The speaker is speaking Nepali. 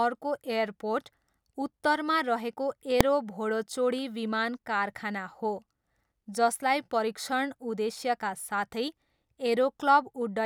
अर्को एयरपोर्ट उत्तरमा रहेको एरो भोडोचोडी विमान कारखाना हो, जसलाई परीक्षण उद्देश्यका साथै एरोक्लब